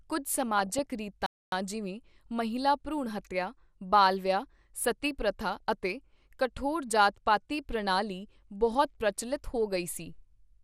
ਕੁੱਝ ਸਮਾਜਕ ਰੀਤਾਂ ਜਿਵੇਂ ਮਹਿਲਾ ਭਰੂਣ ਹੱਤਿਆ ਬਾਲ ਵਿਆਹ ਸਤੀ ਪਤੀਤ* ਅਤੇ ਕਠੋਰ ਜਾਤਪਾਤੀ ਪ੍ਰਣਾਲੀ ਬਹੁਤ ਪ੍ਰਚੱਲਤ ਹੋ ਗਈ ਸੀ।